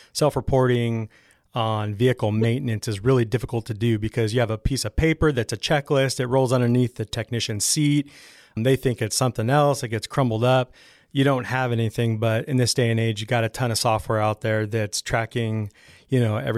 self-reporting on vehicle maintenance is really difficult to do because you have a piece of paper that's a checklist. It rolls underneath the technician's seat. And they think it's something else. It gets crumbled up you don't have anything, but in this day and age, you got a ton of software out there that's tracking, you know,